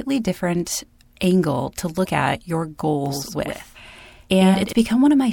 different angle to look at your goals with. And it's become one of my